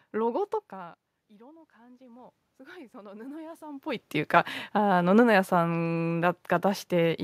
ロゴとか色の感じもすごいその布屋さんっぽいっていうかあの布屋さんが出して